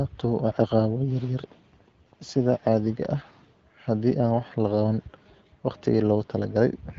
waa ciqaabo yar yar sida caadiga ah haddii aan wax la qaban waqtigii loogu talagalay.